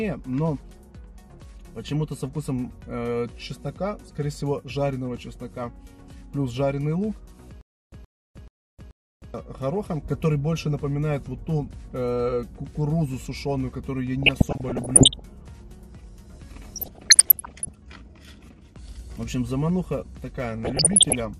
но почему-то со вкусом э, чеснока, скорее всего, жареного чеснока, плюс жареный лук, горохом, который больше напоминает вот ту э, кукурузу сушеную, которую я не особо люблю, В общем, замануха такая на любителя.